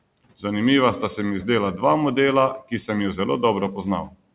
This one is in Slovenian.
Zanimiva sta se mi zdela dva modela, ki sem ju zelo dobro poznal.